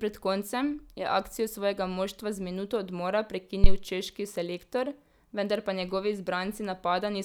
pred koncem je akcijo svojega moštva z minuto odmora prekinil češki selektor, vendar pa njegovi izbranci napada